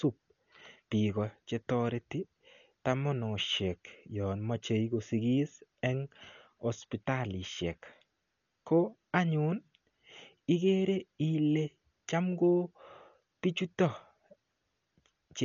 biiko chetoreti tomonoshek yo mochei kosikis eng hospitalishek ko anyun igere ile cham ko bichuto che